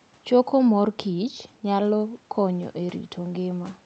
Choko mor kich nyalo konyo e rito ngima.